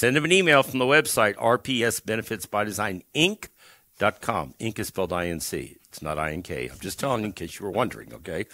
send them an email from the website, rpsbenefitsbydesigninc.com. Inc is spelled INC. It's not INK. I'm just telling in case you were wondering, okay?